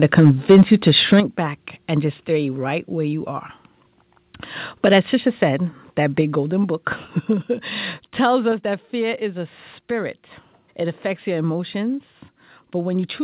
to convince you to shrink back and just stay right where you are. But as Tisha said, that big golden book tells us that fear is a spirit. It affects your emotions, but when you choose